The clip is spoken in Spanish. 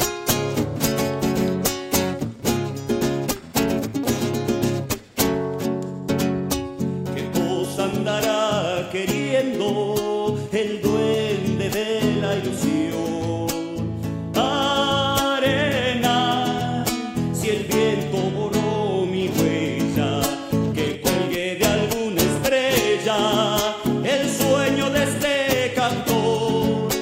el duende de la ilusión.